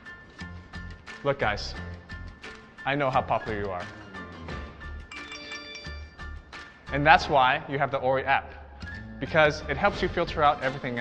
Look guys, I know how popular you are. And that's why you have the Ori app, because it helps you filter out everything